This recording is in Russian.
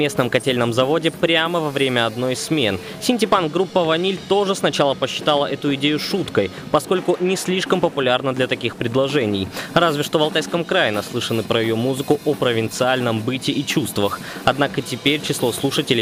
местном котельном заводе прямо во время одной смен. Синтепан группа «Ваниль» тоже сначала посчитала эту идею шуткой, поскольку не слишком популярна для таких предложений. Разве что в Алтайском крае наслышаны про ее музыку о провинциальном быте и чувствах. Однако теперь число слушателей